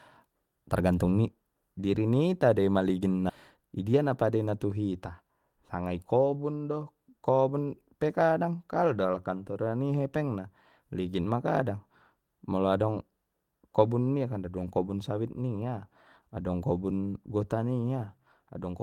targantung diri nita dei maligin na idia na padena tu hita sanga i kobun do kobun pe kadang kalah do kantor an ni hepeng na ligin ma kadang molo adong kobun nia kan adong kobun sawit nia adong kobun gota nia adong